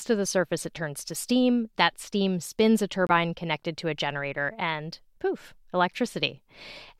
to the surface, it turns to steam. That steam spins a turbine connected to a generator, and poof, electricity.